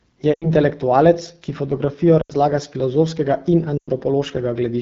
Je intelektualec, ki fotografijo razlaga s filozofskega in antropološkega